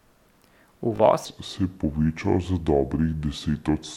Uvoz se je povečal za dobrih deset